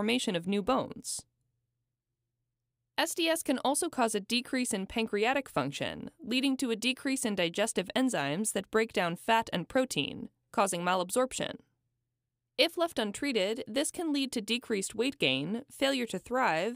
formation of new bones. SDS can also cause a decrease in pancreatic function, leading to a decrease in digestive enzymes that break down fat and protein, causing malabsorption. If left untreated, this can lead to decreased weight gain, failure to thrive,